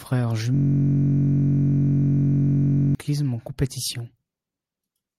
frère jumeau cyclisme en compétition.